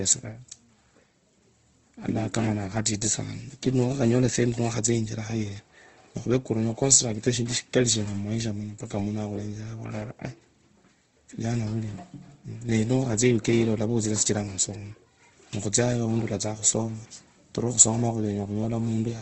alalanga kama nakhatit sana lakini niwakhanyola tsisendi niwakhatsia injerekha ilia unyala khuvekurira unyakhuvasurprise shindu shikali shene mumaisha mapaka muntu nakhulechera avule ali aaaa kijana ulia. Nee niwakhatsia u. k yilia ulava utore sichira amasomo, onyala khutsiu through masomo, nonyola muntu